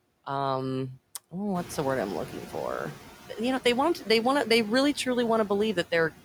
um oh, what's the word I'm looking for? You know, they want they want they really truly want to believe that they're